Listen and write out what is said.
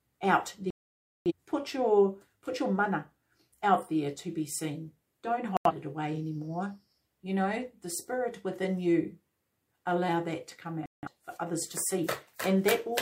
out there. Put your put your mana out there to be seen. Don't hide it away anymore. You know, the spirit within you, allow that to come out for others to see. And that will